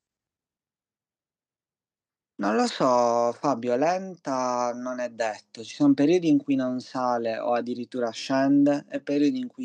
Non lo so, Fabio, lenta non è detto. Ci sono periodi in cui non sale o addirittura scende e periodi in